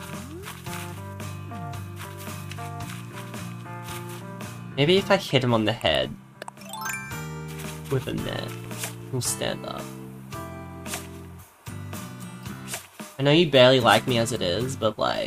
Maybe if I hit him on the head with a net, he'll stand up. I know you barely like me as it is, but like...